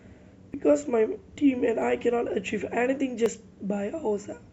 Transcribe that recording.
because my team and I cannot achieve anything just by ourselves